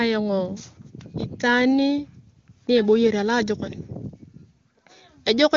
ayango itaani nie eboyer aloajokon. ejok